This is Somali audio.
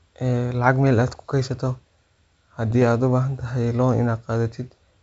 ,ee lacag mel ad kukeydsato hadi ad ubahantahay loan inad qadhatit